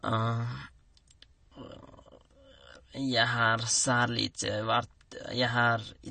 Jeg har særlig ikke vært jeg har